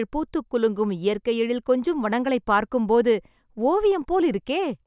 பூத்துக் குலுங்கும், இயற்கை எழில் கொஞ்சும் வனங்களைப் பார்க்கும்போது, ஓவியம்போல் இருக்கே...